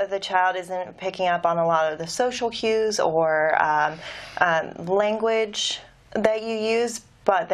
the child isn't picking up on a lot of the social cues or um, um language that you use but